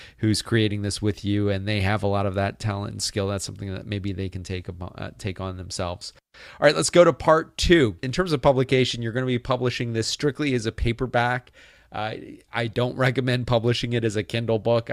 who's creating this with you and they have a lot of that talent and skill that's something that maybe they can take upon, take on themselves all right let's go to part two in terms of publication you're going to be publishing this strictly as a paper paperback. Uh, I don't recommend publishing it as a Kindle book.